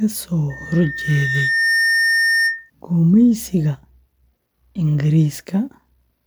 soo horjeeday gumeysiga Ingiriiska.